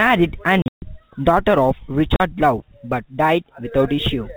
married Anne, daughter of Richard Love; but died without issue.